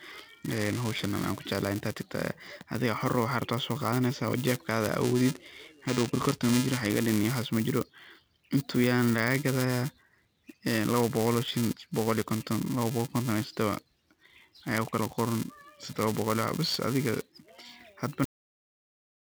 een xowshana waxan kujeclaxay inta tagta adhiga xor uax waxa rabto aya soqadhaneysa o jebkadha adh awodid, xadow gorgortam majiro wax ikadim waxas majiro, intu yaxay ayana lagagadhaya, lawo bogol oo shilin, bogol iyo konton, labo bogol konton iyo tadhawaa, aya kukalaqoran, tadhawa bogol iyo wax bis adhiga xadba